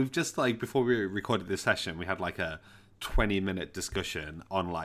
we've just like before we recorded this session, we had like a 20 minute discussion on like